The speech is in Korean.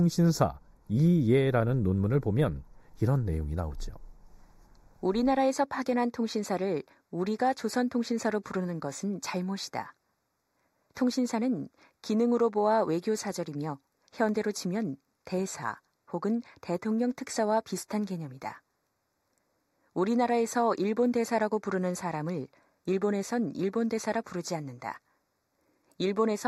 통신사 이예라는 논문을 보면 이런 내용이 나오죠. 우리나라에서 파견한 통신사를 우리가 조선통신사로 부르는 것은 잘못이다. 통신사는 기능으로 보아 외교 사절이며 현대로 치면 대사 혹은 대통령 특사와 비슷한 개념이다. 우리나라에서 일본 대사라고 부르는 사람을 일본에선 일본 대사라 부르지 않는다. 일본에서